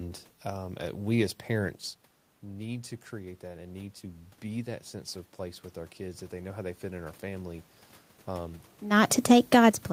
um, uh, we as parents need to create that and need to be that sense of place with our kids that they know how they fit in our family. Um, Not to take God's